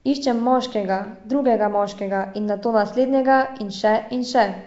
Iščem moškega, drugega moškega, in nato naslednjega in še in še.